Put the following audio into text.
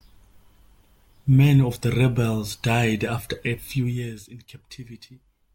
Many of the rebels died after a few years in captivity.